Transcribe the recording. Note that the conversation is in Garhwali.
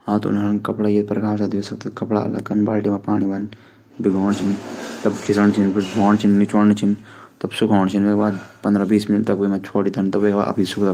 हाथ से कपडा धूनू कुणे सबसे पेली कपडो थै पाणी मा भिगै दिंदा। पाणी मा थुडा सा निरमा मिले दिंदा। फिर थोडा देर बाद हम कपडो मा हल्कू हल्कू साफ रगडदा। फिर अछू से पाणी धोकी कपडा निचोडी धूप मा सुखे